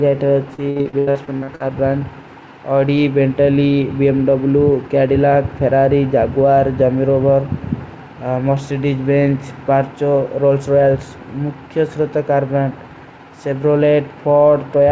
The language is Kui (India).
ଗାଯତେ ହୈଂ ଅଚ୍ଛୀ ଵିଲାଜ ପନ୍ନା car brand, Audi, Bentley, BMW. Cadillac, Ferrari, Jaguar, ଜାମୀ ରୋବର, Mercedes Benz, Porsche, Rolls Royce, ମୁଖ୍ଯ ସୁରତ କାରବ୍ରାଂଡ, ସେଵରୋଲେଟ, ଫର୍ଡ।